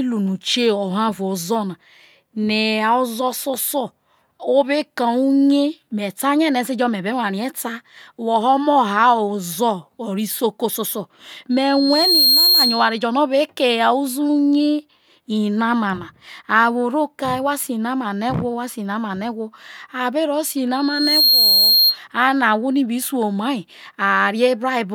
ke hu hu no eya ozoro soso ne o̱ be ka uye be were ta inama yo oware jo no o̱ be ke eya ozoro soso uye inama ma gwolo inama